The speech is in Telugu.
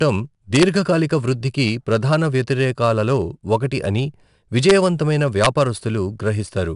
దీర్ఘకాలిక వృద్ధికి ప్రధాన వ్యతిరేకాలలో ఒకటి అని విజయవంతమైన వ్యాపారస్థులు గ్రహిస్తారు.